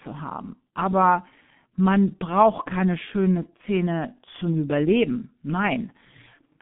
zu haben. Aber man braucht keine schöne Zähne zum Überleben. Nein.